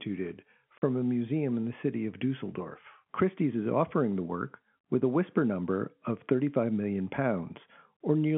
restituted from a museum in the city of Dusseldorf. Christie's is offering the work with a whisper number of 35 million pounds, or nearly